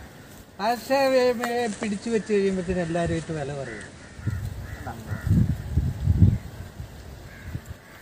പക്ഷേ പിടിച്ചു വെച്ച് കഴിയുമ്പോഴത്തേന് എല്ലാവരും ഇട്ട് വില പറയും